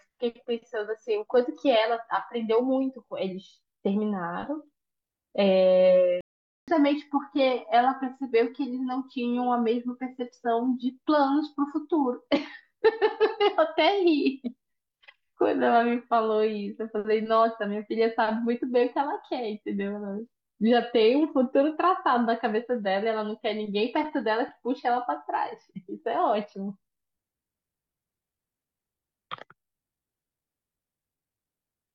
fiquei pensando assim, o quanto que ela aprendeu muito com eles terminaram, justamente porque ela percebeu que eles não tinham a mesma percepção de planos para o futuro. Eu até ri quando ela me falou isso. Eu falei, nossa, minha filha sabe muito bem o que ela quer, entendeu? Ela já tem um futuro traçado na cabeça dela, e ela não quer ninguém perto dela que puxe ela para trás. Isso é ótimo.